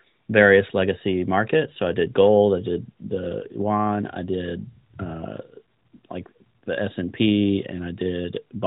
various legacy markets. So I did gold, I did the yuan, I did uh, like the S and P, and I did